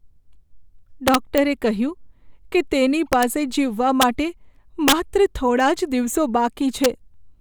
ડૉક્ટરે કહ્યું કે તેની પાસે જીવવા માટે માત્ર થોડા જ દિવસો બાકી છે.